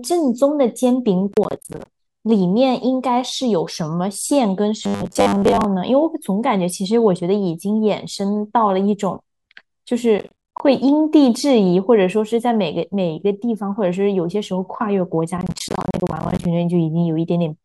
正宗的煎饼果子里面应该是有什么馅跟什么酱料呢？因为我总感觉，其实我觉得已经衍生到了一种，就是会因地制宜，或者说是在每个每一个地方，或者是有些时候跨越国家，你吃到那个完完全全就已经有一点点